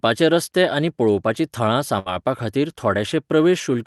चलपाचे रस्ते आनी पळोवपाचीं थळां सांबाळपाखातीर थोडेंशें प्रवेश शुल्क